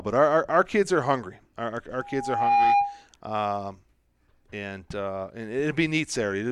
But our our, our kids are hungry. Our, our, our kids are hungry, um, and uh, and it'd be neat, Sarah. It'd